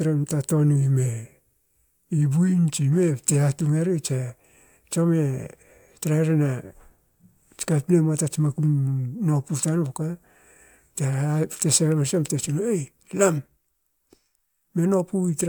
trenum ta toa nime. I buin tsime bte yatung eri tse tsomi e tra herena katun emua tats makum mun nopu tanen boka bte bte tsine num,"ei lam me nopu wu